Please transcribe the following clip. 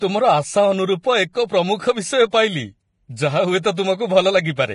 ତୁମର ଆଶା ଅନୁରୂପ ଏକ ପ୍ରମୁଖ ବିଷୟ ପାଇଲି ଯାହା ହୁଏତ ତୁମକୁ ଭଲ ଲାଗିପାରେ।